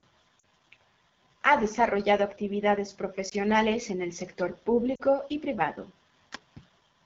Ha desarrollado actividades profesionales en el sector público y privado.